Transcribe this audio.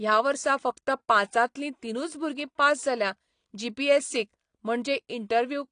ह्या वर्सा फकत पांचांतलीं तिनूच भुरगीं पास जाल्या जीपीएससीक म्हणचें इंटरव्यूक